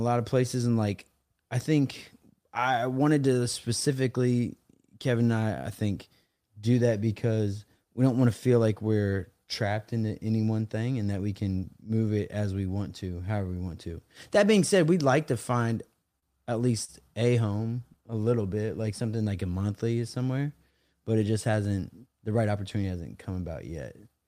lot of places, and like I think I wanted to specifically, Kevin and I, I think, do that because we don't want to feel like we're trapped into any one thing and that we can move it as we want to, however we want to. That being said, we'd like to find at least a home a little bit, like something like a monthly somewhere, but it just hasn't, the right opportunity hasn't come about yet.